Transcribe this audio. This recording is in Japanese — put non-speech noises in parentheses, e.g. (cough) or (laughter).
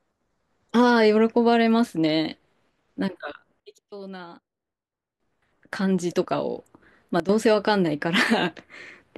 ああ、喜ばれますね。なんか適当な感じとかを、まあ、どうせわかんないから (laughs)